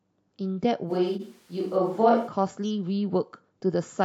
in that way you avoid costly rework to the site